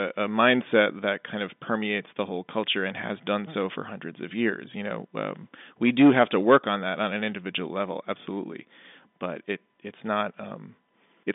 a, a, mindset that kind of permeates the whole culture and has done so for hundreds of years. You know, um, we do have to work on that on an individual level, absolutely, but it it's not um, it's